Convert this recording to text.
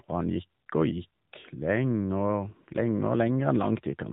Og han gikk og gikk, lenge og lenge og lenger enn langt gikk han.